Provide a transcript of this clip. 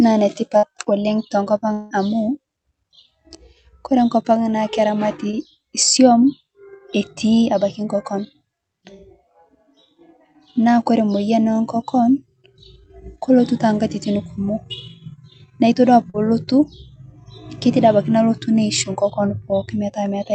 na enetipat oleng tenkopang amu ore enkop aang na keramati isuam etii ebaki nkokon na ore emoyian onkokon kelotu tonkatitim kumol na toduo pelotu neisho nkokon pookimetaa meetae